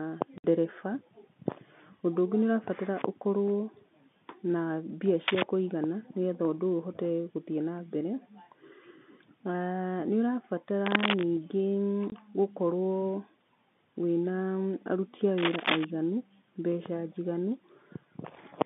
ndereba, ũndũ ũngĩ nĩ ũrabatara ũkorwo na mbia cia kũigana, nĩgetha ũndũ ũyũ ũhote gũthiĩ na mbere, nĩ ũrabatara ningĩ gũkorwo, wĩna, aruti a wĩra aiganu, mbeca njiganu.